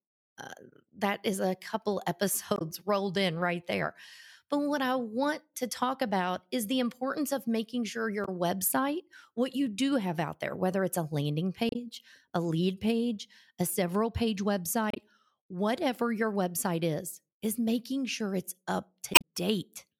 Uh, that is a couple episodes rolled in right there. But what I want to talk about is the importance of making sure your website, what you do have out there, whether it's a landing page, a lead page, a several page website, whatever your website is, is making sure it's up to date.